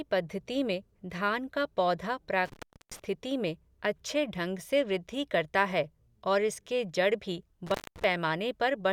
पद्धति में धान का पौधा प्राकृतिक स्थिति में अच्छे ढंग से वृद्धि करता है और इसके जड़ भी पैमाने पर